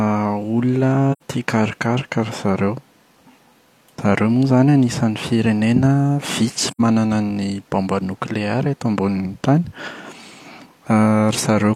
an olona tia karokaroka ry zareo. Zareo moa izany anisan’ny firenena vitsy manana ny baomba nokleary eto ambonin’ny tany. ry zareo